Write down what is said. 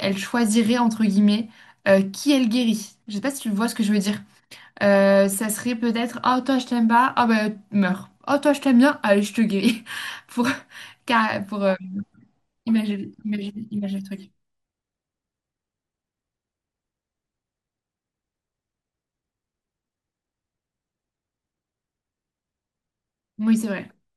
elle choisirait entre guillemets euh, qui elle guérit. Je sais pas si tu vois ce que je veux dire. Euh, ça serait peut-être oh toi je t'aime pas, ah bah meurs. Oh toi je t'aime bien, allez je te guéris pour car- pour euh, imaginer, imaginer- imaginer le truc. Oui c'est vrai.